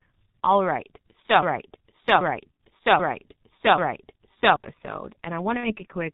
All right. So, episode, and I want it quick